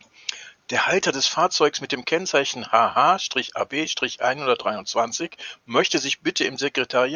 Der Halter des Fahrzeugs mit dem Kennzeichen HH-AB-einhundertdreiundzwanzig möchte sich bitte im Sekretariat